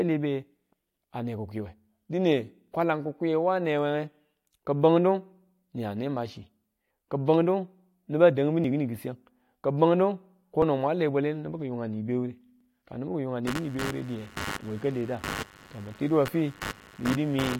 a lebe a ne kikwiwe dine kwalan ki̱kiwiye wa newege ki bungdu ni a ne machi, ki bungdu niba a dang bu ni kini kisiyang, ki bungdu kono mwan le bwale nibu ki yungani be wure ka nibu ki yungani kimi bewure diye we ka leda to min tiduwe fi min yidu mi